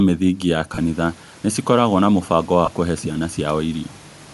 mĩthingi ya kanitha nĩ cikoragwo na mũbango wa kũhe ciana ciao irio